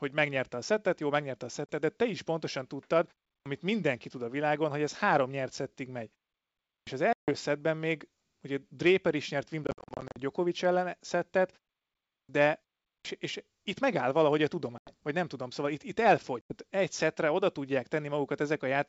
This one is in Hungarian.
hogy megnyerte a szettet, jó, megnyerte a szettet, de te is pontosan tudtad, amit mindenki tud a világon, hogy ez három nyert szettig megy. És az első szedben még, ugye Draper is nyert Wimbledonban Djokovic ellen szettet, de és, és itt megáll valahogy a tudomány, vagy nem tudom, szóval itt, itt elfogy. Tehát egy szetre oda tudják tenni magukat ezek a